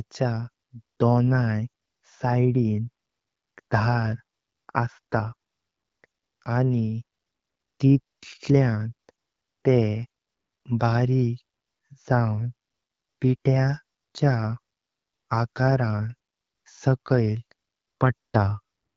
जेच दोणाई सिदीक धार आस्ता आणी तितल्या तें बारिक जावन पिट्याचो आकारण साकाइँल पडता।